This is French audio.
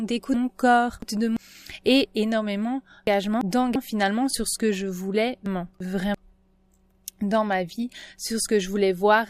d'écoute de mon corps et énormément d'engagement finalement sur ce que je voulais vraiment dans ma vie, sur ce que je voulais voir